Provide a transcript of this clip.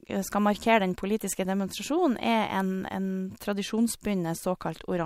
skal markere den politiske demonstrasjonen, er en en tradisjonsbundet såkalt